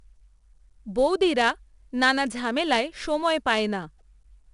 বৌদিরা নানা ঝামেলায় সময় পায় না।